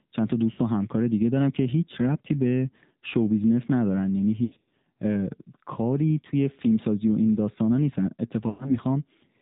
چند تا دوست و همکار دیگه دارم که هیچ ربطی به شو بیزنس ندارن یعنی هیچ کاری توی سازی و این داستانا نیستن اتفاقا میخوام